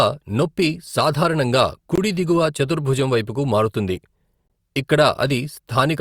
నొప్పి సాధారణంగా కుడి దిగువ చతుర్భుజం వైపుకు మారుతుంది, ఇక్కడ అది